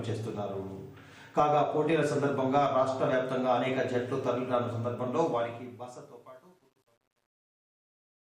చేస్తున్నారు కాగా పోటీల సందర్భంగా రాష్ట్ర వ్యాప్తంగా అనేక జట్లు తరలిరాను సందర్భంలో వారికి బసతో పాటు పూర్తి సౌకర్యాలను ఏర్పాటు చేస్తున్నారు